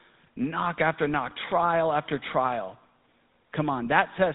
Knock after knock, trial after trial. Come on, that test